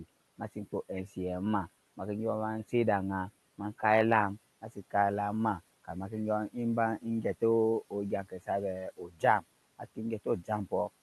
ma si kpa ncɛ ma kimba sɛt da aja ma kap elam masi kap elam ma kamin maki. gyɔm ba pamba gɛta egyak kɛ sa vɛ ojamb masiki gyɛta ojamb pɔɔ